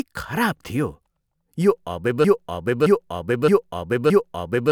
खराब थियो। यो अव्यवस्थित